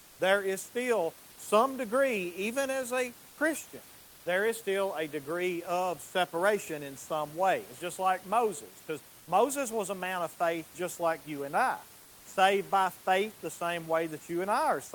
there is still some degree, even as a Christian, there is still a degree of separation in some way. It's just like Moses, because Moses was a man of faith just like you and I saved by faith the same way that you and I are